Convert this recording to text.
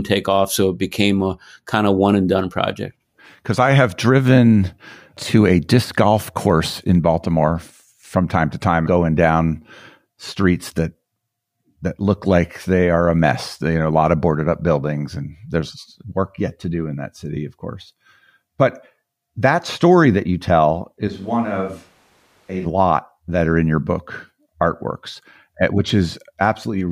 take off. So it became a kind of one and done project. Because I have driven to a disc golf course in Baltimore from time to time, going down streets that that look like they are a mess. They, you know, a lot of boarded up buildings, and there's work yet to do in that city, of course. But that story that you tell is one of a lot that are in your book Art Works, eh, which is absolutely